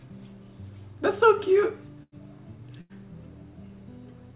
That's so cute.